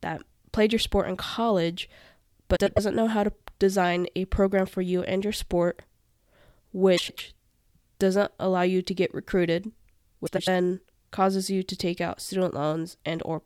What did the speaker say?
that played your sport in college but doesn't know how to design a program for you and your sport which doesn't allow you to get recruited which then causes you to take out student loans and or